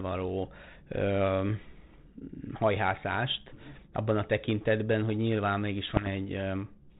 való ö, hajhászást, abban a tekintetben, hogy nyilván mégis van egy,